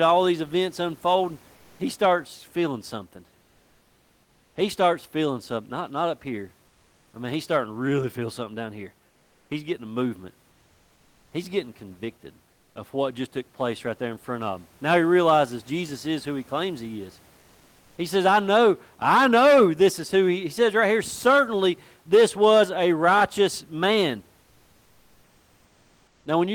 all these events unfolding, he starts feeling something. He starts feeling something, not, not up here, I mean, he's starting to really feel something down here. He's getting a movement. He's getting convicted of what just took place right there in front of him. Now he realizes Jesus is who he claims he is. He says, I know, I know this is who he, he says right here, certainly this was a righteous man. Now, when